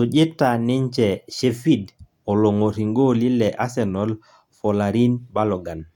esujita ninje shefid olong'or igooli le asenal folarin balogan